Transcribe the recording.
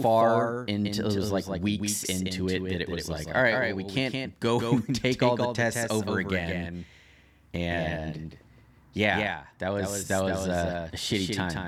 far into it was like weeks into it that it was like, all right, well, we can't go and take all the tests over again. And yeah, that was that was a, uh, a shitty time.